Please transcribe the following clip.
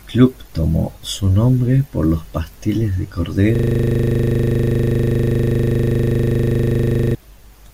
club tomó su nombre por los pasteles de cordero